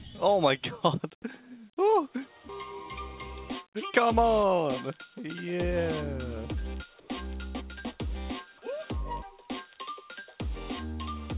Oh my god. Ooh. Come on! Yeah!